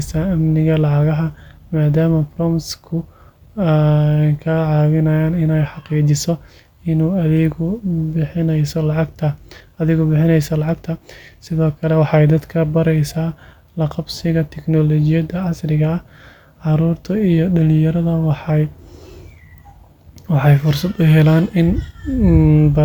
amniga lacagaha, maadaama prompt-ku kaa caawinayo inaad xaqiijiso inaad adigu bixinayso lacagta. Sidoo kale, waxay dadka baraysaa la qabsiga tiknoolajiyada casriga ah. Caruurta iyo dhalinyarada waxay fursad u helaan inay